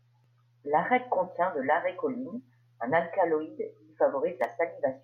L'arec contient de l'arécoline, un alcaloïde qui favorise la salivation.